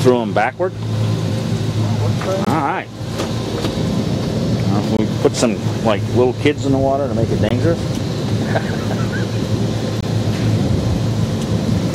through them backward? All right. Uh, we put some like little kids in the water to make it dangerous.